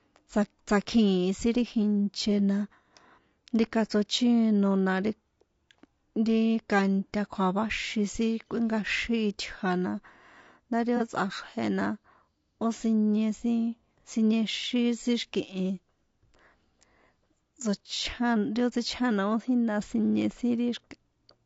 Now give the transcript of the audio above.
tsakjìn sin ri inche na ri kachrochino na ri ri kanta kjua̱váxin sin kuinkaxin itja̱na nda ri tsꞌaxrjena ó sinie sin siniexin sin xi̱kihi, tsochján ri ó tsíchjan na ó jína sinie sin ri xi̱kaha.